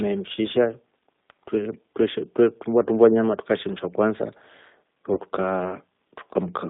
mshinsha twe- twe- twe tumbua tumbua nyama tukashemsha kwansa ndo tukaaa- tuka mka kama